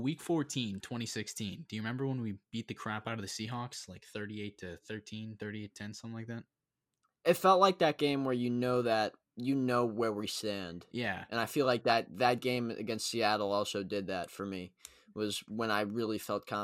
Week 14, 2016. Do you remember when we beat the crap out of the Seahawks, like 38 to 13, 38 10, something like that? It felt like that game where you know that you know where we stand. Yeah. And I feel like that that game against Seattle also did that for me. Was when I really felt